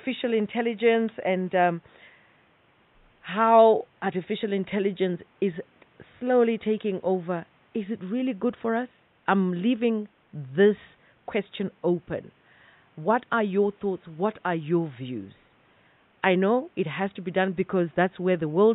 artificial intelligence and um, how artificial intelligence is slowly taking over. Is it really good for us? I'm leaving this question open. What are your thoughts? What are your views? I know it has to be done because that's where the world